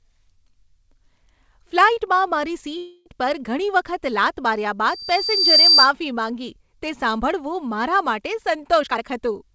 ફ્લાઈટમાં મારી સીટ પર ઘણી વખત લાત માર્યા બાદ પેસેન્જરે માફી માંગી, તે સાંભળવું મારા માટે સંતોષકારક હતું.